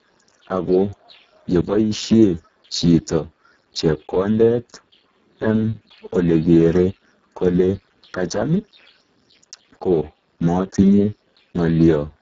Ako yeboishe chito chepkondet eng ole kerei kole kacham ko matinye ng'olio